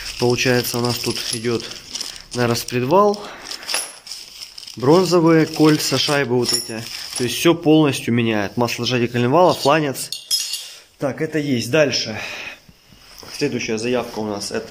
получается у нас тут идет на распредвал, бронзовые кольца, шайбы вот эти. То есть все полностью меняет. Масло сжатия коленвала, фланец. Так, это есть. Дальше. Следующая заявка у нас это